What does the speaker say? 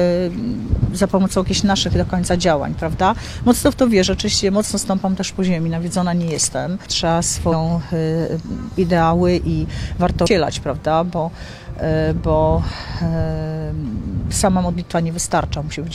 e, za pomocą jakichś naszych do końca działań, prawda? Mocno w to wierzę, oczywiście mocno stąpam też po ziemi, nawiedzona nie jestem. Trzeba swoje ideały i wartości wcielać, prawda? Bo, e, bo e, sama modlitwa nie wystarcza, musi być